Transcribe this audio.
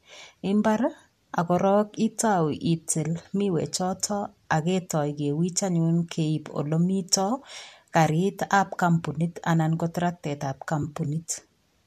imbar ak korok itau itil miwe choto ak ketoi kewich anyun keip olemito karitab kampunit anan traktetab kampunit.